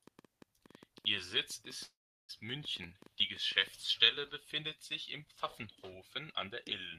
Ihr Sitz ist München, die Geschäftsstelle befindet sich in Pfaffenhofen an der Ilm.